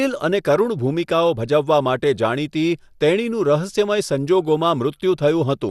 અને કરુણ ભૂમિકાઓ ભજવવા માટે જાણીતી, તેણીનું રહસ્યમય સંજોગોમાં મૃત્યુ થયું હતું.